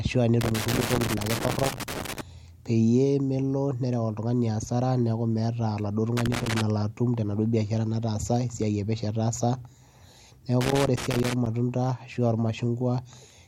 ashua netum nkulie tokitin ake torrok peyie melo nerew oltung'ani asara neeku meeta oladuo tung'ani entoki nalo atum tenaduo biashara nataasa esiai epesho etaasa neeku ore esiai ormatunda ashua irmashungwa